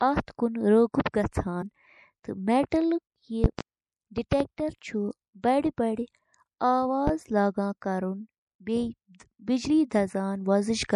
منٛز